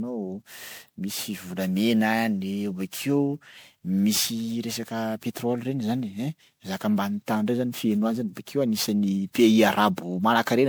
hitanao misy volamena any, bakeo misy resaka pétrole reny zany e ein zaka ambany tany reny zany feno azy zany, bakeo anisan'ny pays arabo manan-karena